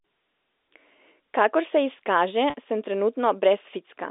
Kakor se izkaže, sem trenutno brez ficka.